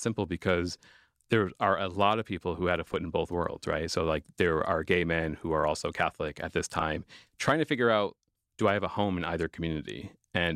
simple because there are a lot of people who had a foot in both worlds, right? So, like, there are gay men who are also Catholic at this time, trying to figure out do I have a home in either community? And